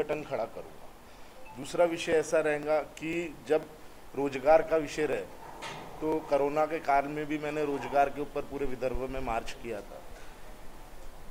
खड़ा करूँगा दूसरा विषय ऐसा रहेगा कि जब रोजगार का विषय रहे तो कोरोना के काल में भी मैंने रोजगार के ऊपर पूरे विदर्भ में मार्च किया था